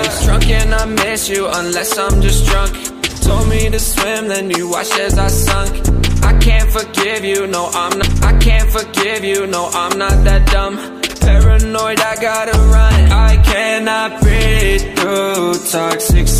yeah can I miss you unless I'm just drunk Told me to swim, then you watched as I sunk I can't forgive you, no I'm not that dumb Paranoid, I gotta run I cannot breathe through toxic